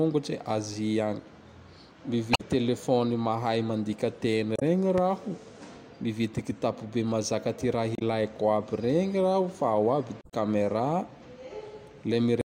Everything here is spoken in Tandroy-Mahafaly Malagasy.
tongotse Azia agny. Mividy telefôny mahay mandika teny regny raho. Mividy kitapo be mazaka ty raha ilaiko aby regny raho fa ao aby Kamerà. Le miresaky